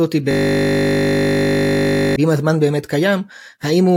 הזאת היא ואם הזמן באמת קיים, האם